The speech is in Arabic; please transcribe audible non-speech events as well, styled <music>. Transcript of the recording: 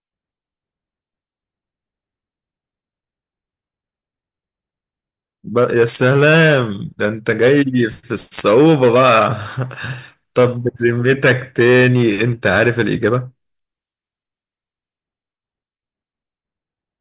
بقى يا سلام ده انت جاي في الصعوبة بقى <laughs> طب بذمتك تاني انت عارف الإجابة